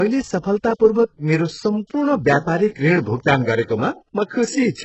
मैले सफलतापूर्वक मेरो सम्पूर्ण व्यापारिक ऋण भुक्तान गरेकोमा म खुसी